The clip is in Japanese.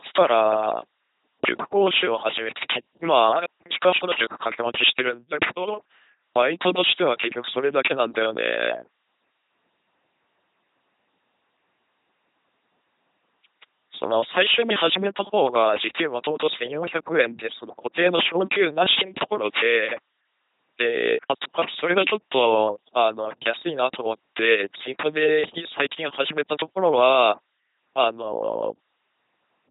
から塾講師を始めてき、今2箇所の塾掛け持ちしてるんだけど、バイトとしては結局それだけなんだよね。その最初に始めた方が時給もともと1400円で、その固定の昇給なしのところで、で、後からそれがちょっと、あの、安いなと思って、追加でい最近始めたところは、あの、